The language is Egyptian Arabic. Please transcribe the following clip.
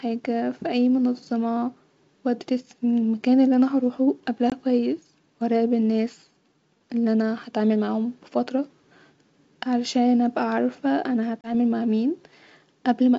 حاجه في اي منظمه-وادرس المكان الي انا هروحو قبلها كويس- واراقب الناس-الي انا هتعامل معاها قبلها بفتره-عشان ابقي عارفه انا هتعمل مع مين-قبل ما